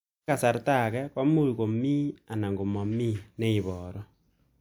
Eng' kasarta ag'e ko much ko mii anan komamii ne ibaru